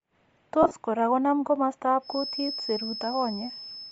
Tos' kora konam komostaap kuutiit, serut ak kony'ek.